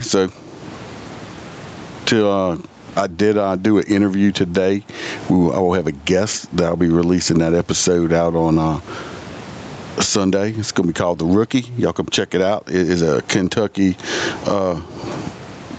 So, to uh, I did uh, do an interview today. We will, I will have a guest that I'll be releasing that episode out on uh, Sunday. It's going to be called The Rookie. Y'all come check it out. It is a Kentucky uh,